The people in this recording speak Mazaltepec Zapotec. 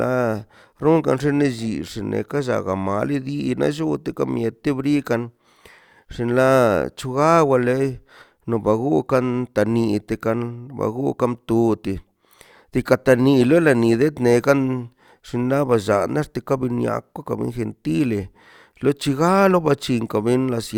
ni le le nakan gux nia lox nadikaꞌ nachi kule oxtə lleta tin lo nin wa nil runna wa ti nia